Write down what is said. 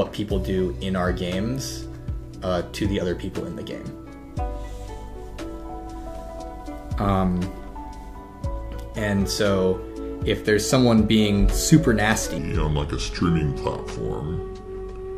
what people do in our games uh, to the other people in the game um, and so if there's someone being super nasty on like a streaming platform